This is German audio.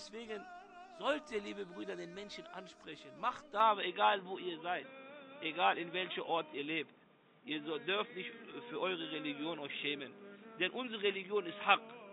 Deswegen sollte, liebe Brüder, den Menschen ansprechen. Macht da, egal wo ihr seid, egal in welchem Ort ihr lebt. Ihr dürft nicht für eure Religion euch schämen. Denn unsere Religion ist Haqq.